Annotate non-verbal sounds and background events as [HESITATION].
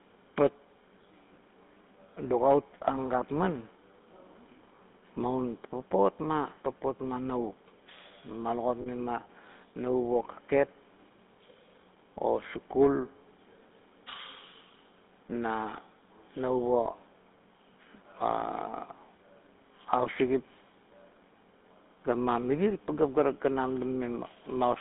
pat lugaut an gapman maun papot ma- papot ma navup, ma lugautmeng navup o kakepm o sikul [NOISE] na navup o [HESITATION] ausikip ga na mirie pagap ara ganam la mame